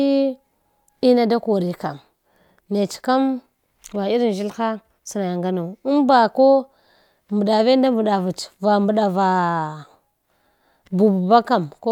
ina da kon kam nech kam na irin ʒshilhe snai nganu amba ko mbɗave da mɗavach va mbɗava bub baka ko